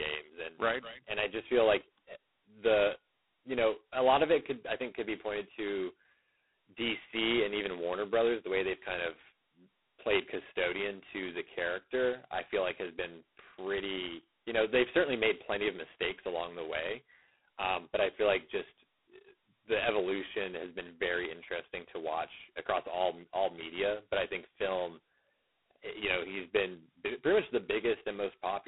games and right, and i just feel like eh, the you know a lot of it could i think could be pointed to dc and even warner brothers the way they've kind of played custodian to the character i feel like has been pretty you know they've certainly made plenty of mistakes along the way um, but i feel like just eh, the evolution has been very interesting to watch across all all media but i think film Eh, you know he's been pretty much the biggest and most